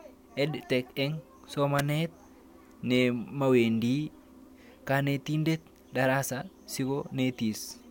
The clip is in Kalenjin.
EdTech eng' somanet nemawendi kanetindet darasa siko netis